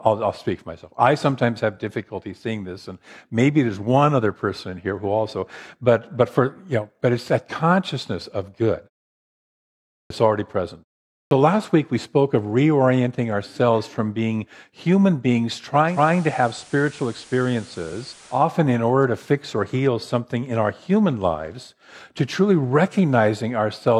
I'll, I'll, speak for myself. I sometimes have difficulty seeing this, and maybe there's one other person in here who also, but but for you know, but it's that consciousness of good that's already present. So last week we spoke of reorienting ourselves from being human beings trying to have spiritual experiences, often in order to fix or heal something in our human lives, to truly recognizing ourselves